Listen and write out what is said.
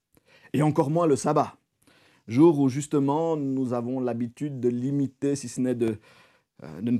et encore moins le sabbat, jour où justement nous avons l'habitude de limiter, si ce n'est de, euh, ne